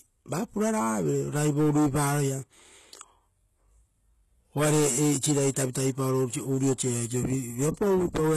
vaa pura raga avere, ragai vo ruipa aroia, uvare eisi ragai tavitavi paoro urio sera, oiso viapau uvuipau